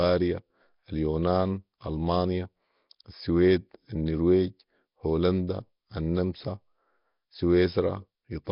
،بلغاريا اليونان ،المانيا ،السويد ،النرويج ،هولندا، النمسا، سويسرا،